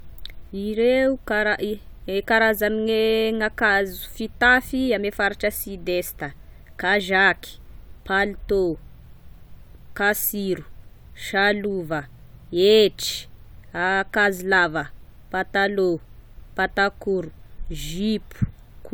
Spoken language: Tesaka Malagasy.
Ireo kara- ie karazagne nakanzo fitafy ame faritra sud est: kazaky, palitô, kasiro, salova, etry, ankazo lava, patalô, pata court, zipo,